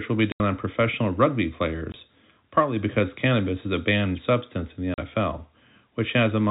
will be done on professional rugby players, partly because cannabis is a banned substance in the NFL, which has among